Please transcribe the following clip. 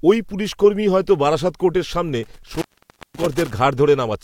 ওই পুলিশকর্মীই হয়তো বারাসত কোর্টের সামনে ঘাড় ধরে